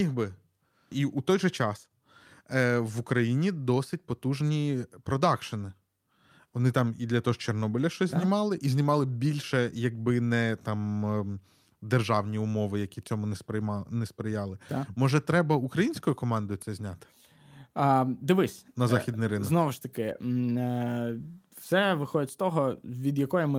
би. І у той же час е, в Україні досить потужні продакшени. Вони там і для того ж Чорнобиля щось так. знімали, і знімали більше, якби не там. Ем, державні умови, які цьому не сприйма... не сприяли. Так. Може, треба українською командою це зняти? А, Дивись на е, західний ринок. Знову ж таки, е, все виходить з того, від якої